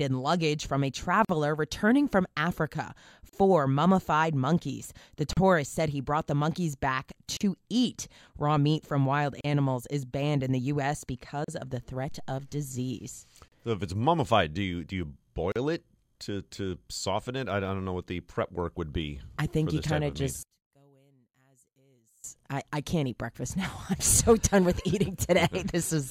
in luggage from a traveler returning from Africa four mummified monkeys. The tourist said he brought the monkeys back to eat. Raw meat from wild animals is banned in the U.S. because of the threat of disease. So if it's mummified, do you, do you boil it? to to soften it? I don't know what the prep work would be. I think you kind of just meat. go in as is. I, I can't eat breakfast now. I'm so done with eating today. this is